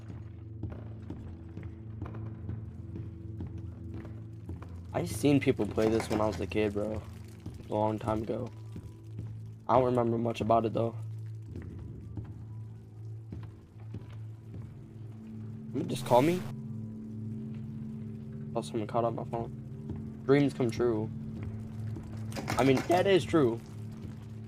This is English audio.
I seen people play this when I was a kid, bro. A long time ago. I don't remember much about it though. just call me? Oh, someone caught up my phone. Dreams come true. I mean, that is true.